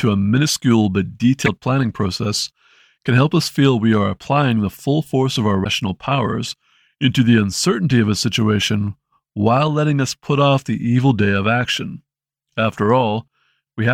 a minuscule but detailed planning process can help us feel we are applying the full force of our rational powers into the uncertainty of a situation while letting us put off the evil day of action. After all, we